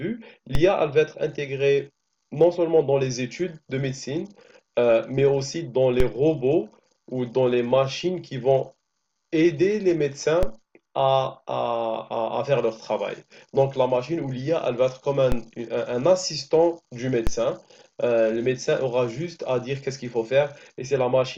vue, l'IA, elle va être intégrée non seulement dans les études de médecine, euh, mais aussi dans les robots ou dans les machines qui vont aider les médecins à, à- à- à faire leur travail. Donc la machine ou l'IA, elle va être comme un, un assistant du médecin. Euh, le médecin aura juste à dire qu'est-ce qu'il faut faire et c'est la machine